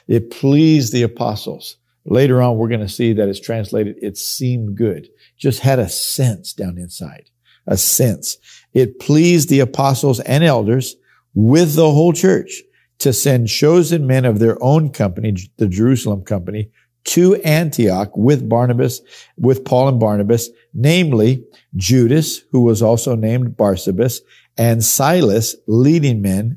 It pleased the apostles. Later on, we're going to see that it's translated, it seemed good. Just had a sense down inside a sense. It pleased the apostles and elders with the whole church to send chosen men of their own company, the Jerusalem company, to Antioch with Barnabas, with Paul and Barnabas, namely Judas, who was also named Barsabas, and Silas, leading men